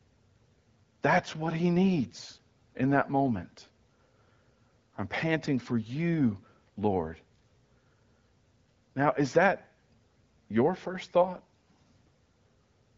That's what he needs in that moment. I'm panting for you, Lord. Now, is that your first thought?